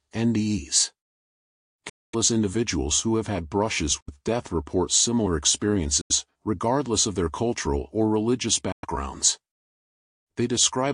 NDEs countless individuals who have had brushes death report similar experiences, regardless of their cultural or religious backgrounds. They describe